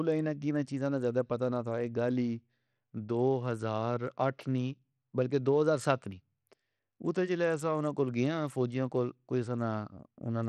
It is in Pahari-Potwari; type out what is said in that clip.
الہ انا کی انا چیزا نا ذئدہ پتا نا سا اے گل ای دو ہزار اٹھ نی بلکے دو ہزار ست نی ۔اتھہ جلہ اسا انا کول گئے آ فوجیا کول کوئی اسا نا انا